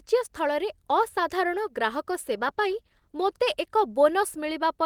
କାର୍ଯ୍ୟ ସ୍ଥଳରେ ଅସାଧାରଣ ଗ୍ରାହକ ସେବା ପାଇଁ ମୋତେ ଏକ ବୋନସ ମିଳିବା